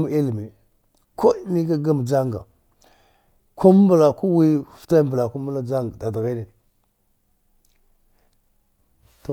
ilme ku’a nike gam janga kumblaku jang dad ghine